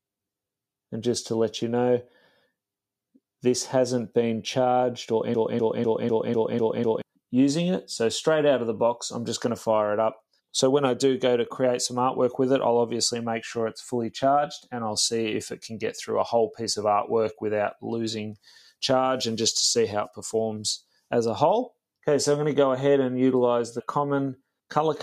And just to let you know, this hasn't been charged or using it. So straight out of the box, I'm just gonna fire it up so when I do go to create some artwork with it, I'll obviously make sure it's fully charged and I'll see if it can get through a whole piece of artwork without losing charge and just to see how it performs as a whole. Okay, so I'm gonna go ahead and utilize the common color